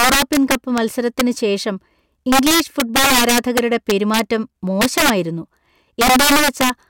European cup മത്സരത്തിന് ശേഷം English football ആരാധകരുടെ പെരുമാറ്റം മോശമായിരുന്നു, എന്താന്നുവച്ചാ